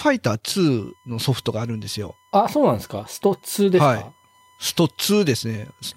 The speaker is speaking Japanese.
ファイター2のソフトがあるんですよ。あ、そうなんですかスト2ですかはい。スト2ですね。ス